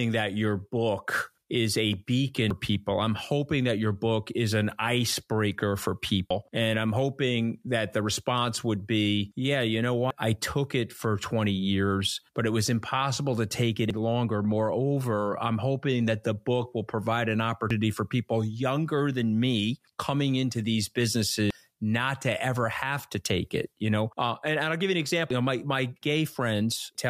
that your book is a beacon people. I'm hoping that your book is an icebreaker for people. And I'm hoping that the response would be, yeah, you know what? I took it for 20 years, but it was impossible to take it longer. Moreover, I'm hoping that the book will provide an opportunity for people younger than me coming into these businesses not to ever have to take it, you know? Uh, and, and, I'll give you an example. You know, my, my gay friends tell